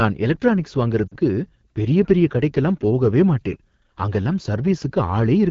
நான் எலக்ட்ரானிக்ஸ் வாங்கறதுக்கு பெரிய பெரிய கடைக்குலாம் போகவே மாட்டேன், அங்கலாம் சர்வீஸுக்கு ஆளே